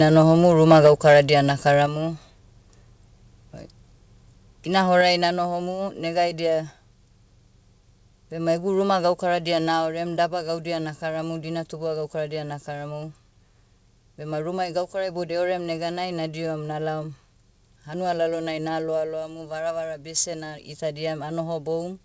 nanohomu ruma gaukaradia nakaramu. Ina horai nanohomu, negaidia, bema egu ruma gaukaradia naorem daba gaudia nakaramu dinatubua gaukaradia nakaramu. Bema rumai gaukara ibodia eorem neganai nadihom nalaom, hanua lalonai naha loaloamu varavara bese na itadiam anohoboum,